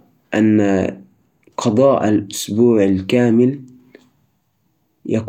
لمدة أسبوع كامل، يبدأ